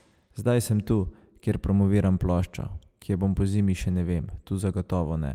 Zdaj sem tu, kjer promoviram ploščo, kje bom pozimi, še ne vem, tu zagotovo ne.